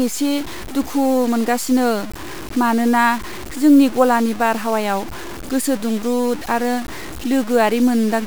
एसे दुखु मोनगासिनो मानोना जोंनि गलानि बारहावायाव गोसो दुंब्रुद आरो लोगोआरि मोन्दांथि